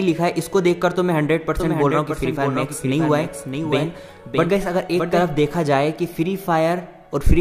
लिखा है इसको देख तो मैं हंड्रेड परसेंट बोल रहा हूँ कि फ्री फायर मैक्स नहीं हुआ है बैन बट गैस अगर एक तरफ देखा जाए कि फ्री फायर और फ्री